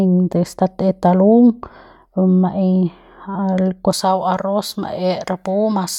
de state talung o maei al kusau arroz mae rapu